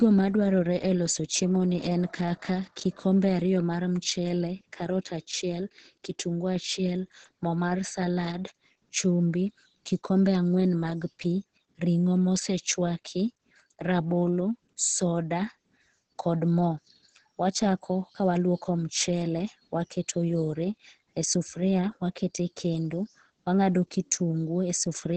madwarore e loso chiemo ni en kaka kikombe ariyo mar mchele carrot achiel, mo mar salad ,chumbi, kikombe angwen mag pi, ringo mosechwaki ,rabolo soda kod mo.wachako kawaluoko mchele waketo yore ,e sufuria waketo e kendo, wangado kitungu e sufuria